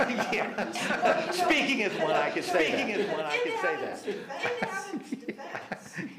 Yeah. Speaking as one, I can say that. In Adam's defense,